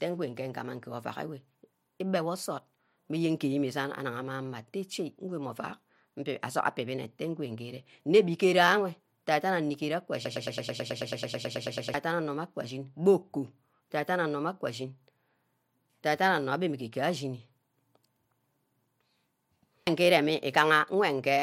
ngama igear ovack enwe igba wor nsort meyen ngear mme isan amangha mmeh amah atte chod, ishimeh ovack abinimeh atte ngemi-re nne bigere anwe da-danga onor ibere aka ashin, ada-dan onor mmeh akwa ashin nor oko sa-daneh onor mmeh akwa ashin, sa-danch onor abbeh mme age-gear ashini we ndi reme nwege